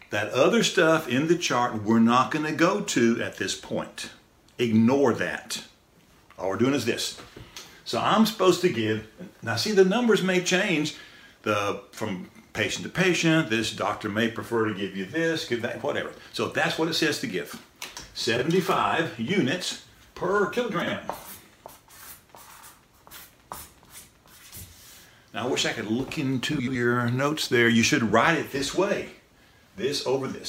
That other stuff in the chart we're not going to go to at this point. Ignore that. All we're doing is this. So I'm supposed to give, now see the numbers may change the, from patient to patient, this doctor may prefer to give you this, give that, whatever. So that's what it says to give. 75 units per kilogram. Now I wish I could look into your notes there. You should write it this way this over this.